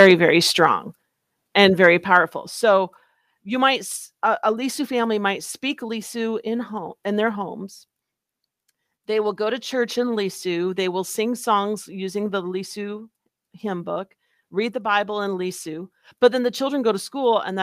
very strong and very powerful. So you might a, a Lisu family might speak Lisu in home in their homes. They will go to church in Lisu. They will sing songs using the Lisu hymn book, read the Bible in Lisu. But then the children go to school, and